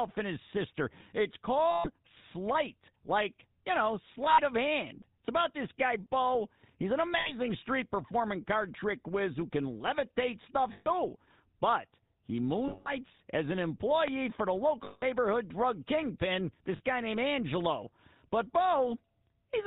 and his sister. It's called Sleight, like, you know, sleight of hand. It's about this guy, Bo. He's an amazing street performing card trick whiz who can levitate stuff too. But he moonlights as an employee for the local neighborhood drug kingpin, this guy named Angelo. But Bo, he's